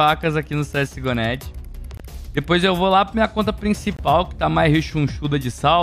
facas aqui no CSGONET. Depois eu vou lá pra minha conta principal, que tá mais rechonchuda de saldo.